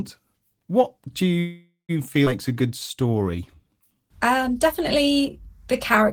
What do you feel makes a good story? Um, definitely the